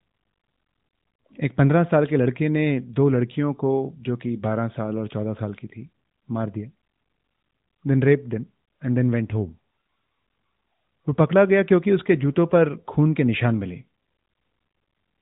एक पंद्रह साल के लड़के ने दो लड़कियों को जो कि बारह साल और चौदह साल की थी मार दिया then rape them and then went home वो पकड़ा गया क्योंकि उसके जूतों पर खून के निशान मिले